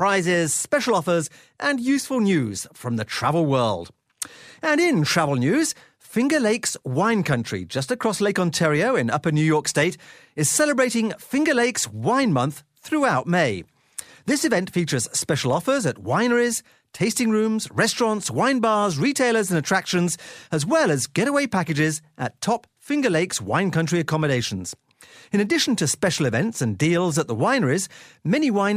prizes, special offers, and useful news from the travel world. And in travel news, Finger Lakes Wine Country, just across Lake Ontario in Upper New York State, is celebrating Finger Lakes Wine Month throughout May. This event features special offers at wineries, tasting rooms, restaurants, wine bars, retailers, and attractions, as well as getaway packages at top Finger Lakes wine country accommodations. In addition to special events and deals at the wineries, many wine